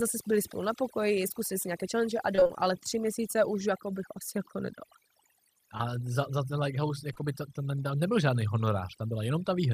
zase byli spolu na pokoji, zkusili si nějaké challenge a domů, ale tři měsíce už jako bych asi jako nedala. A za, za ten Lighthouse, jako by to, to, nebyl žádný honorář, tam byla jenom ta výhra,